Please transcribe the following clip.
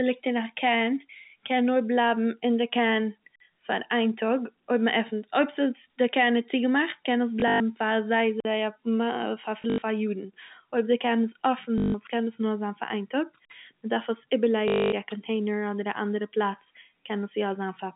ס'ליגט אין א קעין קען נאר בלייבן אין די קעין פאר איין טאג, אויב מ'עפנס אויב ס'איז אויב די קעין איז צוגעמאכט קען עס בלייבן פאר זייער זייער מ... אפילו פאר יארן, אויב די קעין איז אפען דעמאלטס קען עס נאר זיין פאר איין טאג, מ'דארף עס איבערלייגן צו א קאנטעינער אדער א אנדערע פלאץ, קען עס יא זיין פאר